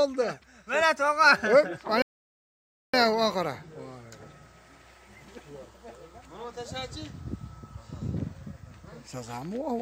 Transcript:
oldu. Mana toqa. Mana oğa qara. Bunu taşacı. Sazan mı oğlan?